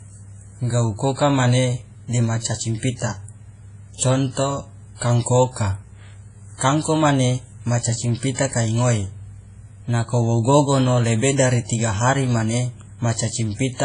Gaukoka mane dema cacing pita conto kangko oka kangko mane ma cacing pita kai ngoe nako wo gogono lebe dari tiga hari mane ma cacing pita